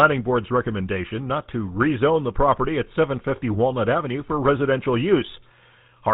Planning Board's recommendation not to rezone the property at 750 Walnut Avenue for residential use.